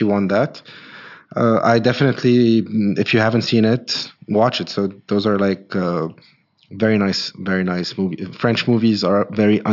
won that. Uh, I definitely, if you haven't seen it, watch it. So those are like uh, very nice, very nice movie. French movies are very